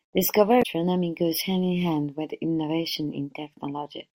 Discovery astronomy goes hand in hand with innovation in technology.